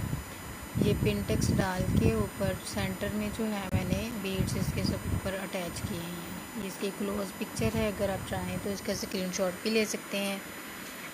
ये पिनटेक्स डाल के ऊपर सेंटर में जो है मैंने बीड्स इसके सब ऊपर अटैच किए हैं इसकी क्लोज पिक्चर है अगर आप चाहें तो इसका स्क्रीनशॉट भी ले सकते हैं